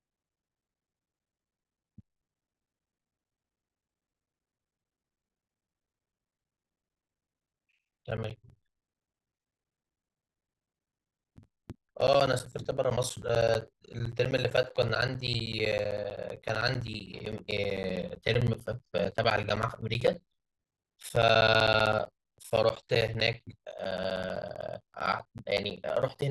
تمام اه انا سافرت بره مصر آه، الترم اللي فات كان عندي آه، كان عندي آه، ترم في في- تبع الجامعه في امريكا ف فرحت هناك آه، قعدت يعني رحت